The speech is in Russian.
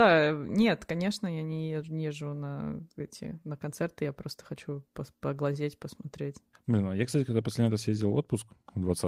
да, нет, конечно, я не, езжу на эти на концерты, я просто хочу пос- поглазеть, посмотреть. Блин, а я, кстати, когда последний раз ездил в отпуск в 2020